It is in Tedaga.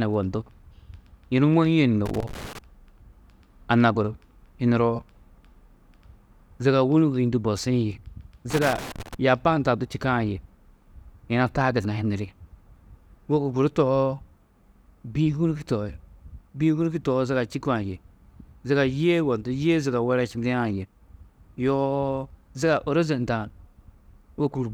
ni yugondú, yunu mohîe yugó, anna guru hiniroo, zuga wûni hûyundu bosĩ yê zuga yaaba hunda du čîkã yê yina taa gunna hiniri. Wôku guru tohoo, bî-ĩ wûnigi tohi, bî-ĩ wûnigi tohoo, zuga čîkã yê zuga yîe yugondú yîe zuga werečindiã yê yoo zuga ôroze hundã wôku